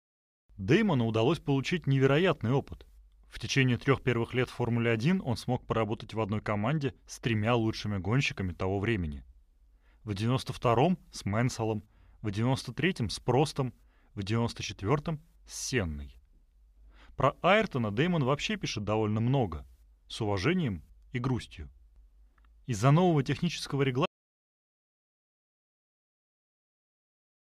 Деймону удалось получить невероятный опыт. В течение трех первых лет Формулы-1 он смог поработать в одной команде с тремя лучшими гонщиками того времени. В 92-м с Мэнселом, в 93-м с Простом, в 94-м с Сенной. Про Айртона Деймон вообще пишет довольно много, с уважением и грустью. Из-за нового технического регламента